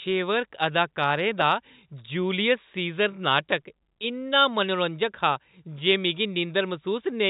पेशेवर अदाकारें दा जूलियस सीज़र नाटक इन्ना मनोरंजक हा जे मिगी नींदर मसूस